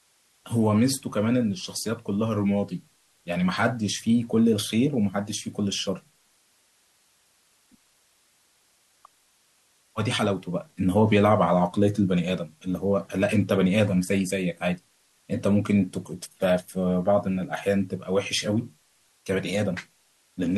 هو ميزته كمان إن الشخصيات كلها رمادي يعني محدش فيه كل الخير ومحدش فيه كل الشر ودي حلاوته بقى إن هو بيلعب على عقلية البني آدم اللي هو لا أنت بني آدم زي زيك عادي أنت ممكن تك... ف- في بعض من الأحيان تبقى وحش قوي كبني آدم لأن